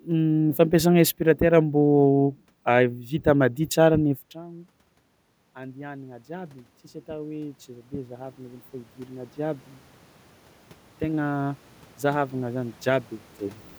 Fampiasagna aspiratera mbô a v- vita madio tsara ny efitragno andianagna jiaby tsisy atao hoe tsy z- de zahavagna fo idiragna jiaby, tegna zahavagna zany jiaby, zay le izy.